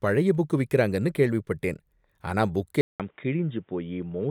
பழைய புக் விக்குறாங்கனு கேள்விப்பட்டேன், ஆனா புக் எல்லாம் கிழிஞ்சு போயி